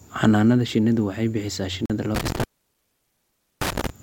Xannaanada shinnidu waxay bixisaa shinnida loo